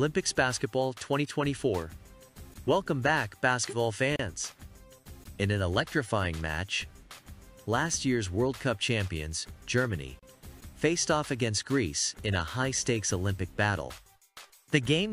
Olympics Basketball 2024. Welcome back, basketball fans. In an electrifying match, last year's World Cup champions, Germany, faced off against Greece in a high-stakes Olympic battle. The game